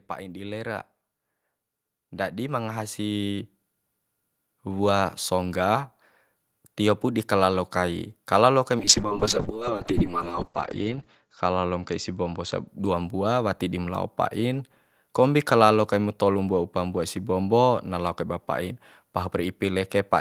pa'i di lera ndadi ma ngaha si wua songga tio pu di kalalo kai kalalo kaim isi bombo sabua wati dim lao pa'in kalalom kai isi bombo dua mbua wati dim lao pa'i kombi kalalo kaim tolu mbua upa mbua isi bombo na lao kaiba pa'in pahupra ipi leke pa'i